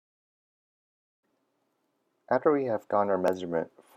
After we have done our measurement